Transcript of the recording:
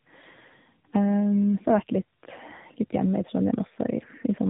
Så vært litt litt hjemme i Trondhjem også i i sommer.